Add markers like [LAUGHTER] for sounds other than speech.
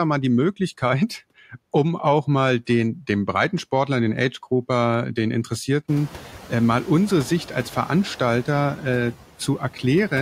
wir mal die Möglichkeit, [LAUGHS] um auch mal den, dem Breitensportler, den age Grouper, den Interessierten äh, mal unsere Sicht als Veranstalter äh, zu erklären,